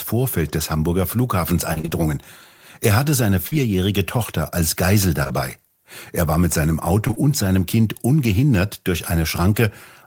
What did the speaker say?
Vorfeld des Hamburger Flughafens eingedrungen. Er hatte seine vierjährige Tochter als Geisel dabei. Er war mit seinem Auto und seinem Kind ungehindert durch eine Schranke